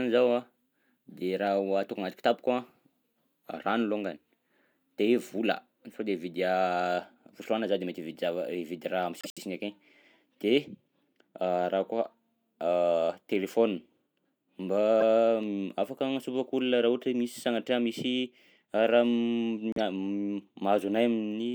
zany zaho a de raha ho ataoko anaty kitapoko a rano longany de vola sao de hividy fisotroàna zah de mety hividy zava- hividy raha am'sisisisiny akegny de raha koa telefaonina mba m- afaka agnantsovako olona raha ohatra hoe misy sagnatria misy raha m- ma- m- mahazo anahy amin'ny